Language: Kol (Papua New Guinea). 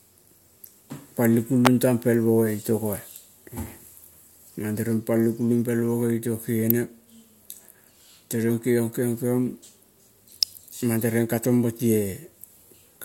pali kulung tang pel boge itogo kegene tereng kegiong, kegiong, kegiong mange tereng ka tombo ti-e